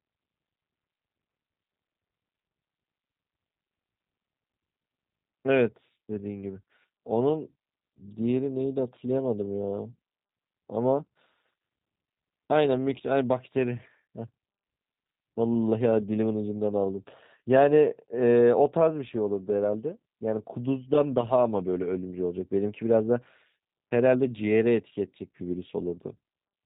Evet dediğin gibi. Onun diğeri neydi hatırlayamadım ya. Ama aynen mikro, ay, bakteri. Vallahi ya dilimin ucundan aldım. Yani e, o tarz bir şey olurdu herhalde. Yani kuduzdan daha ama böyle ölümcül olacak. Benimki biraz da herhalde ciğere etki edecek bir virüs olurdu.